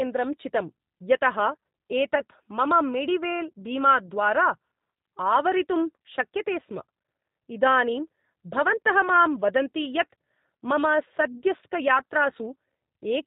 चितम् यतः एतत् मम मेडिवेल् बीमाद्वारा आवरीतुं शक्यते स्म । इदानीं भवन्तः मां वदन्ति यत् मम सद्यस्कयात्रासु